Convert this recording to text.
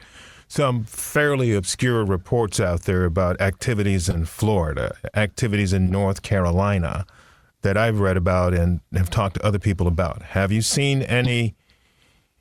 some fairly obscure reports out there about activities in Florida, activities in North Carolina that I've read about and have talked to other people about. Have you seen any